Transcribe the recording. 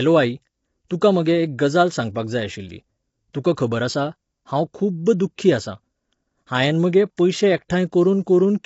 Hello आई, तुका मगे एक गजाल सांगपाक जाय आशिल्ली, तुका खबर आसा, हांव खूब्ब दुख्खी आसां. हायेन मगे पयशे एकठांय करुन करुन